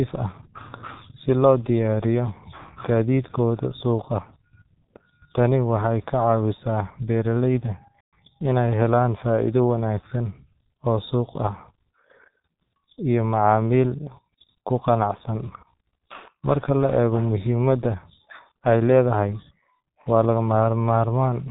ah si loo diyaariyo gaadidkoda suqa, tani waxay ka caawisa beeraleyda inay helan fa'iida wanaagsan oo suqa ah iyo macaamil kuqacsan iyo muhiimada ay leedahay waa laga marman